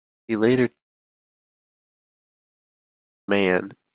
He later Man",